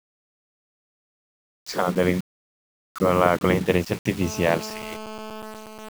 sea, de la in- con la, con la inteligencia artificial, sí.